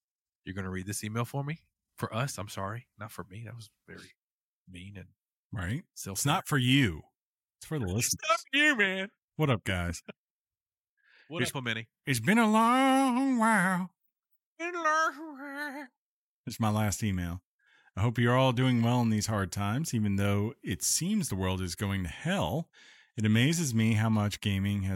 you're going to read this email for me, for us. I'm sorry, not for me. That was very mean and right? So it's not for you. It's for the listeners. not for you, man. What up, guys? what it's, up, Mini? It's been a long while. Been a long while. It's my last email. I hope you're all doing well in these hard times, even though it seems the world is going to hell. It amazes me how much gaming has